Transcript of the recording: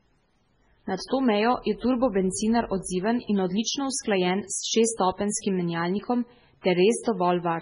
Nad to mejo je turbo bencinar odziven in odlično usklajen s šeststopenjskim menjalnikom ter res dovolj